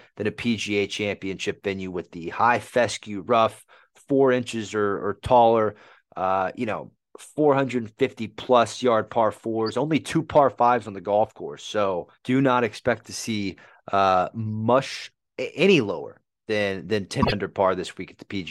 than a PGA Championship venue with the high fescue rough, four inches or, or taller. Uh, you know, 450 plus yard par fours, only two par fives on the golf course. So do not expect to see uh, mush any lower than than 10 under par this week at the PGA